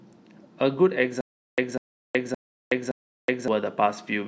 a good example over the past few